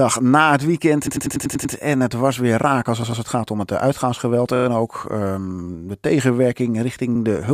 dag na het weekend en het was weer raak als het gaat om het eh, uitgaansgeweld en ook ehm, de tegenwerking richting de